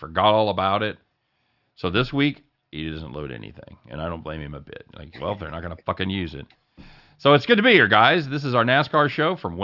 forgot all about it. So this week he doesn't load anything, and I don't blame him a bit. Like, well, they're not gonna fucking use it. So it's good to be here, guys. This is our NASCAR show from